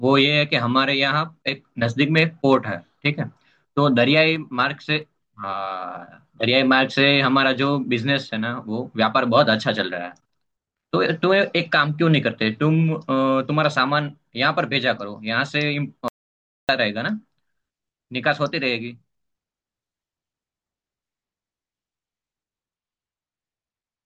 वो ये है कि हमारे यहाँ एक नजदीक में एक पोर्ट है ठीक है तो दरियाई मार्ग से हाँ दरियाई मार्ग से हमारा जो बिजनेस है ना वो व्यापार बहुत अच्छा चल रहा है तो तुम एक काम क्यों नहीं करते तुम अ, तुम्हारा सामान यहाँ पर भेजा करो यहाँ से एक्सपोर्ट रहेगा ना निकास होती रहेगी